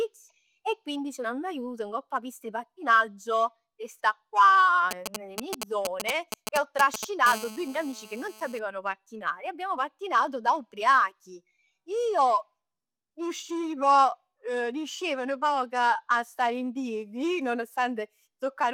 e quindi ce n'amma jut ngopp 'a pista 'e pattinaggio che sta qua nelle mie zone. E ho trascinato due miei amici che non sapevano pattinare e abbiamo pattinato da ubriachi. Io riuscivo, riuscev nu poc 'a stare in piedi, nonostante so carut